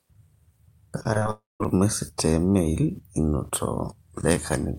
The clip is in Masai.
kaarewaki ilo message te email ino too ildakikani